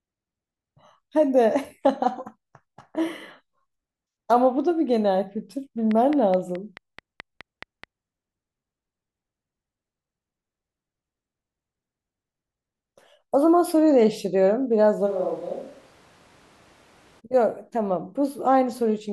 Hadi. Ama bu da bir genel kültür. Bilmen lazım. O zaman soruyu değiştiriyorum. Biraz zor oldu. Yok tamam. Bu aynı soru için